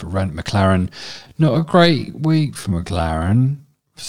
for Rent McLaren. Not a great week for McLaren for